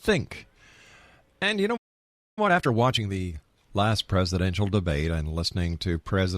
Think. And you know what? After watching the last presidential debate and listening to President